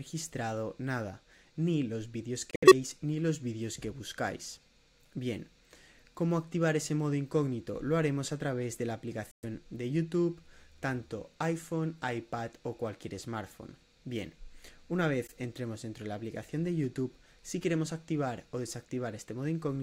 registrado nada, ni los vídeos que veis ni los vídeos que buscáis. Bien, ¿cómo activar ese modo incógnito? Lo haremos a través de la aplicación de YouTube, tanto iPhone, iPad o cualquier smartphone. Bien, una vez entremos dentro de la aplicación de YouTube, si queremos activar o desactivar este modo incógnito,